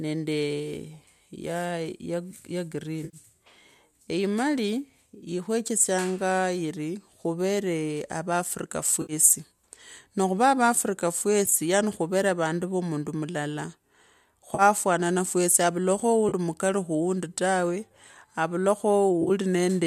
nende ya green, imali ikhwechesianga ire khuvere avaafrika fwesi nee khuva vaafrika fwesi yaani khuvere vandu voo mundu mulale, khana fwanana fwesi alulakho wimukali khuwaundi tawe avulakho